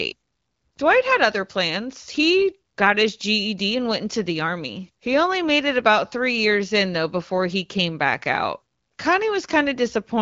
Dwight had other plans. He got his GED, and went into the army. He only made it about three years in, though, before he came back out. Connie was kind of disappointed